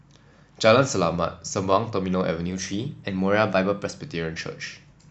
Jalan Selamat Sembawang Terminal Avenue Three and Moriah Bible Presby Church